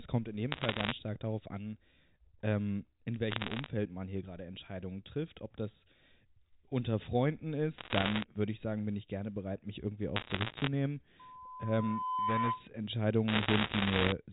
es kommt in jedem Fall ganz stark darauf an, ähm, in welchem Umfeld man hier gerade Entscheidungen trifft. Ob das unter Freunden ist, dann würde ich sagen, bin ich gerne bereit, mich irgendwie auch zurückzunehmen. Ähm, wenn es Entscheidungen sind, die mir